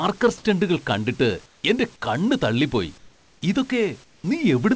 Parker സ്റ്റണ്ടുകൾ കണ്ടിട്ട് എൻ്റെ കണ്ണ് തള്ളിപ്പോയി, ഇതൊക്കെ നീ എവിടുന്നാ